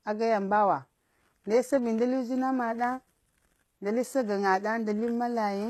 aga ya mbawa, naye sab yiŋ ndali uzuna maɗa nda li sagaŋa ɗa nda li mala yiŋ